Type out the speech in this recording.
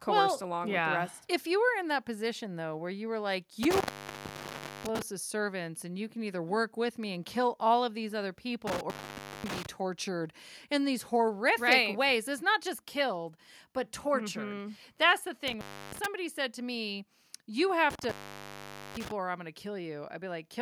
coerced well, along yeah. with the rest. If you were in that position though, where you were like, closest servants, and you can either work with me and kill all of these other people, tortured in these horrific right. ways. It's not just killed, but tortured. Mm-hmm. That's the thing. somebody said to me, you have or I'm going to kill you. I'd be like, kill